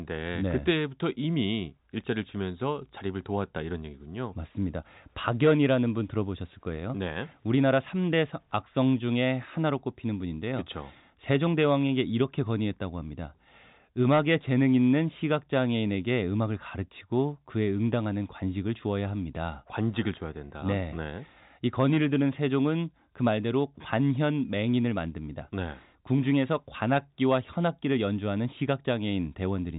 네. 그때부터 이미 일자리를 주면서 자립을 도왔다 이런 얘기군요. 맞습니다. 박연이라는 분 들어보셨을 거예요. 네. 우리나라 3대 악성 중에 하나로 꼽히는 분인데요. 그쵸. 세종대왕에게 이렇게 건의했다고 합니다. 음악에 재능 있는 시각장애인에게 음악을 가르치고 그에 응당하는 관직을 주어야 합니다. 관직을 줘야 된다. 네. 네. 이 건의를 드는 세종은 그 말대로 관현맹인을 만듭니다. 네. 궁중에서 관악기와 현악기를 연주하는 시각장애인 대원들인데요.